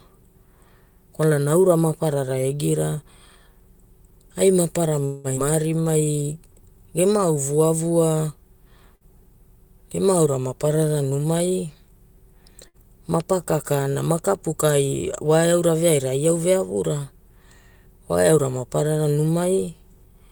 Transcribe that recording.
Kwalana aura maprara egira. Ai maparamai ma arimai gema au vuavua, gema aura maparara numai, ma kapu ka ai wae aura veaira ai au ve avura. wae aura maparara numai